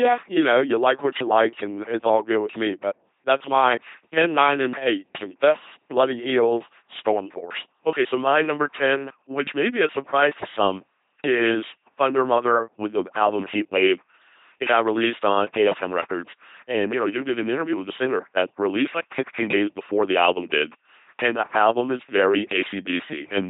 yeah, you know, you like what you like and it's all good with me. But that's my 10, 9, and 8. Confess, Bloody Heels, storm force. Okay, so my number 10, which may be a surprise to some, is Thundermother with the album Heatwave. It got released on AFM Records. And, you know, you did an interview with the singer that released like 16 days before the album did. And the album is very ACDC. And